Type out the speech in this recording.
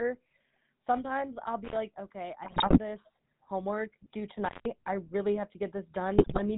sometimes I'll be like, okay, I have this homework due tonight. I really have to get this done. Let me